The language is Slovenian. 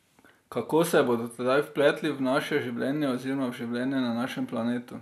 Kako se bodo tedaj vpletli v naše življenje oziroma v življenje na našem planetu?